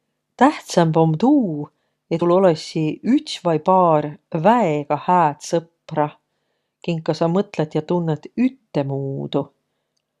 Tähtsämb om tuu, et sul olõssiq üts vai paar väega hääd sõpra, kinka sa mõtlõt ja tunnõt üttemuudu.